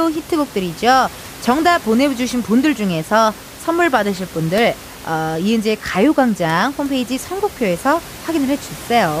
히트곡들이죠. 정답 보내주신 분들 중에서 선물 받으실 분들 어, 이은지의 가요광장 홈페이지 선곡표에서 확인을 해주세요.